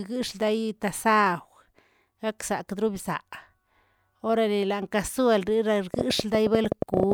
tegguex̱ꞌdayi tasajw rakꞌzak tobisaꞌa orarle lan kasuel riraxguex̱ꞌleyꞌ kuch,